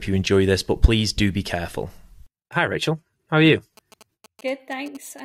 you enjoy this, but please do be careful. Hi, Rachel. How are you? Good, thanks.